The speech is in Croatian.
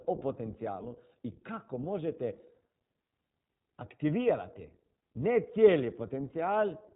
o potencijalu i kako možete aktivirati, ne cijeli potencijal,